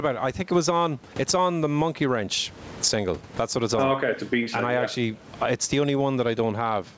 about it. I think it was on, it's on the Monkey Wrench single. That's what it's on. Oh, okay, it's a B side. And I yeah. actually it's the only one that I don't have